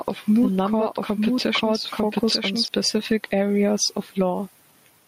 A number of moot court competitions focus on specific areas of law.